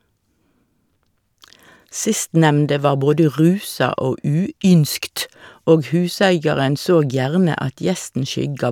Sistnemnde var både rusa og uynskt, og huseigaren såg gjerne at gjesten skygga